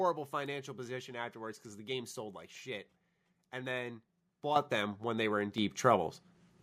horrible financial position afterwards because the game sold like shit and then bought them when they were in deep troubles.